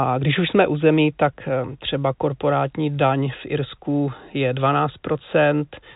když už jsme u zemí, tak eh, třeba korporátní daň v Irsku je 12%,